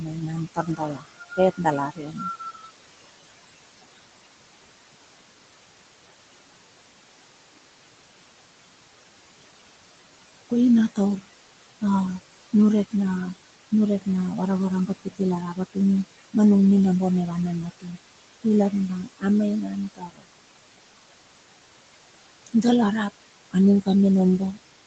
maingan tor dala ke ap dala ren. Koina taur a niurek na varavaragat kiti lar a vatung i, ma nung minobo ma va nanatung lar ninga a maingan tar, dala rapa ning ka minobo